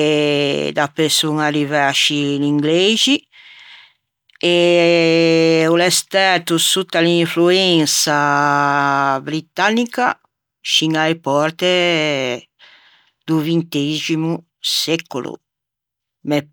e dapeu son arrivæ ascì i ingleixi e l'o l'é stæto sotta l'influensa britannica fiña a-e pòrte do vinteximo secolo, me